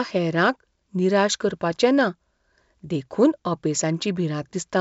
हेरांक निराश करपाचें ना, देखून अपेसाची भिरांत दिसता